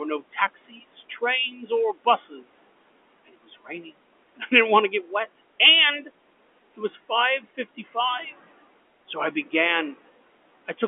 no taxis, trains, or buses, and it was raining, and I didn't want to get wet. And it was 5:55. So I began. I took